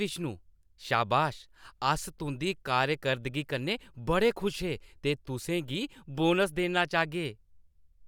विष्णु, शाबाश, अस तुंʼदी कारकर्दगी कन्नै बड़े खुश हे ते तुसें गी बोनस देना चाह्गे।